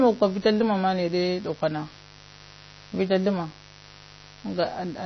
mogoka vita ghluma nəɗa dughana vita ghlumna